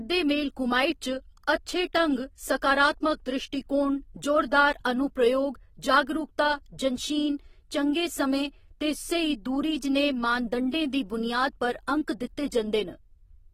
अद्धे मेल कुमाइट च, अच्छे ढंग, सकारात्मक द्रिश्टीकोण, जोरदार अनुप्रयोग, जागरूकता, जंशीन, चंगे समें ते स्हेई दूरी जनेह् मानदंडें दी बुनियाद पर अंक दित्ते जंदे न।